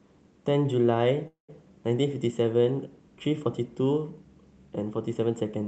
ten July nineteen fifty seven three forty two and forty seven seconds